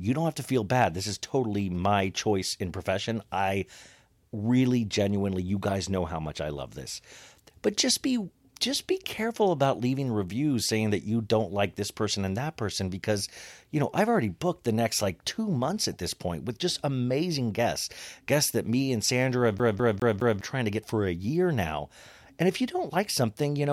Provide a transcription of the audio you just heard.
you don't have to feel bad. This is totally my choice in profession. I really genuinely you guys know how much I love this. But just be just be careful about leaving reviews saying that you don't like this person and that person because you know i've already booked the next like two months at this point with just amazing guests guests that me and sandra have trying to get for a year now and if you don't like something you